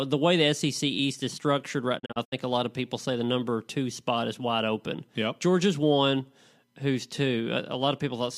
the way the SEC East is structured right now. I think a lot of people say the number two spot is wide open. Yep. Georgia's one. Who's two? A, a lot of people thought